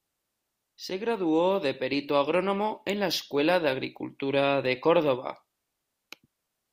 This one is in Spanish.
Se graduó de perito agrónomo en la Escuela de Agricultura de Córdoba.